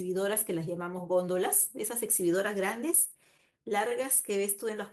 exhibidoras, que las llamamos góndolas. Esas exhibidoras grandes, largas que ves tú en los